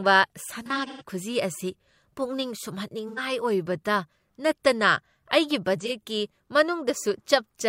ꯁꯅꯥꯒꯤ ꯈꯨꯖꯤ ꯑꯁꯤ ꯄꯨꯛꯅꯤꯡ ꯁꯨꯝꯍꯠꯅꯤꯉꯥꯏ ꯑꯣꯏꯕꯇ ꯅꯠꯇꯅ ꯑꯩꯒꯤ ꯕꯗꯖꯦꯠꯀꯤ ꯃꯅꯨꯡꯗꯁꯨ ꯆꯞ